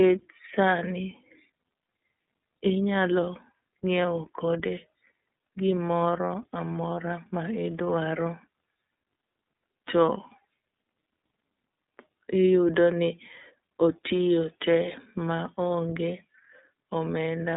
sani, inyalo nyiewo kode gimoro amora ma idwaro. To iyudo ni otiyo te ma onge omenda